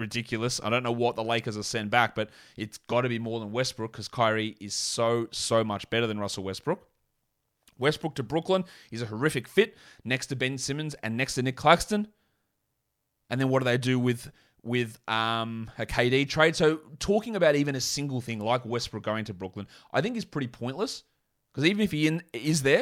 ridiculous. I don't know what the Lakers are send back, but it's got to be more than Westbrook because Kyrie is so, so much better than Russell Westbrook. Westbrook to Brooklyn is a horrific fit next to Ben Simmons and next to Nic Claxton. And then what do they do with with um, a KD trade? So talking about even a single thing like Westbrook going to Brooklyn, I think is pretty pointless because even if he in, is there,